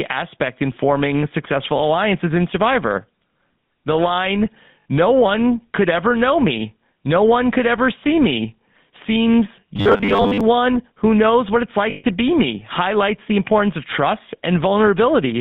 aspect in forming successful alliances in Survivor. The line, no one could ever know me, no one could ever see me, Seems you're the only one who knows what it's like to be me, highlights the importance of trust and vulnerability,